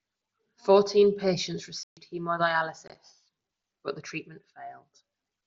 Fourteen patients received hemodialysis, but the treatment failed.